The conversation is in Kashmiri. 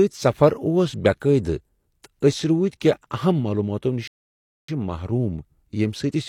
سۭتۍسفر اوس بے قاعدٕہ، تہٕ أسۍ روٗدۍ کینٛہہ اہم معلوماتو نش محروم ییمِہ سۭتۍ أسۍ